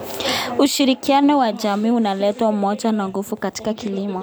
Ushirikiano wa jamii unaleta umoja na nguvu katika kilimo.